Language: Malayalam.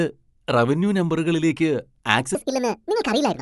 റവന്യൂ നമ്പറുകളിലേക്ക് ആക്സസ് ഇല്ലെന്ന് നിങ്ങൾക്കറിയില്ലായിരുന്നോ?